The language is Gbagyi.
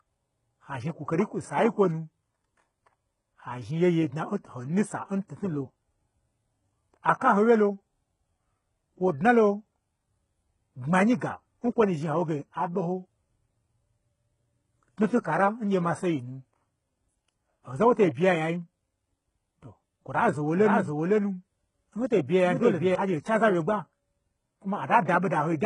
ha zhni kwu kani n kwu-n sai n kwonu, ha zhni yeye dnan toho nusa n tnutnu lo, aka ho wye lo, kwo dnalo gbmanyi ga, n kwo nu zhni ha wo ge a ɓo ho tnutnu kara ngye masai nu. Oza n woto n byi yayin, to kwo ta zo wa lonu, n ho to n byi yayain, do le nu hagye, ho chaza wyegba kuma a tada ɓoda n hoi n